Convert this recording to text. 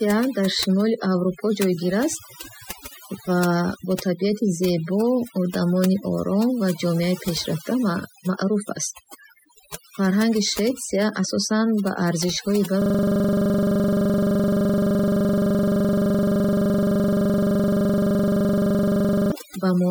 дар Шимоли Аврупо ҷойгир аст ва бо табиати зебо, одамони ором ва ҷомеаи пешрафтааш маъ маъруф аст. Фарҳанги Шветсия асосан ба арзишҳои ба